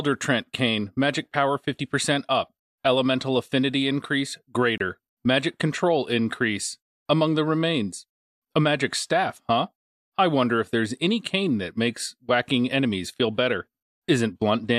Elder Trent Cane, magic power 50% up, elemental affinity increase greater, magic control increase. Among the remains. A magic staff, huh? I wonder if there's any cane that makes whacking enemies feel better. Isn't blunt